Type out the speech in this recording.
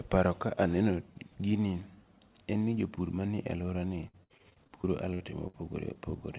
e paro ka aneno gini, en ni jopur manie aluorani puro alote ma opogore opogore,